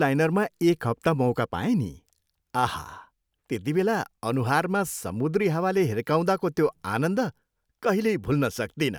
लाइनरमा एक हप्ता मौका पाएँ नि। आहा! त्यतिबेला अनुहारमा समुद्री हावाले हिर्काउँदाको त्यो आनन्द कहिल्यै भुल्न सक्तिनँ।